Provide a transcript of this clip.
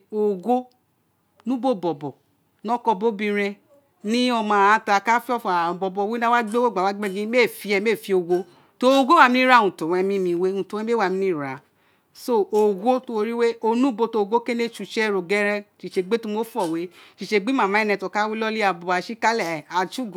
ogho ni ubo bobo mi oko biri obiren ni oma gha nti aka fe ofo ghan bobo a wa gbé ogho gba mu gbe owa gin méè féè méè fe ogho ogho éè wa némi ra urun ti o nei emi wé ogho éè némi ráá so ogho ti wo ri wé one ubo ti ogho kélé sé use ro gerere sisi égbé ti ruo fọ wé sisi egbe mama ene ti oka sikale ni inoli aghan sikale aghan si